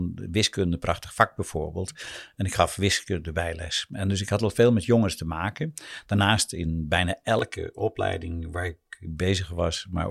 vond wiskunde een prachtig vak bijvoorbeeld. En ik gaf wiskunde bijles. En dus ik had al veel met jongens te maken. Daarnaast in bijna elke opleiding waar ik bezig was, maar